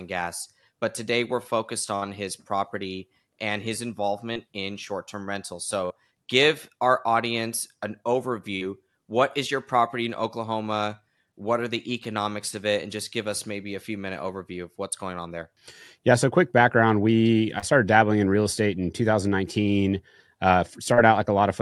and gas. But today we're focused on his property and his involvement in short term rentals. So give our audience an overview what is your property in Oklahoma? What are the economics of it? And just give us maybe a few minute overview of what's going on there. Yeah. So quick background: we I started dabbling in real estate in 2019. Uh, started out like a lot of